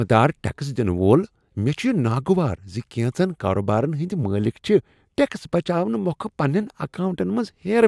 دار ٹیکس دنہٕ وول، مےٚ چھ یہ ناگوار ز کینژن کاروبارن ہٕندۍ مٲلک چھ ٹیکس بچاونہٕ مۄکھٕ پننین اکاونٹن منز ہیرٕ